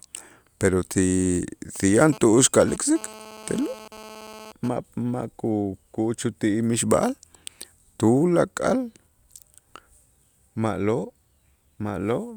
pero si si yan tu'ux kalik'sik te'lo' ma' ma' ku- ku'uchu' ti'ij mixb'a'al tulakal ma'lo' ma'lo',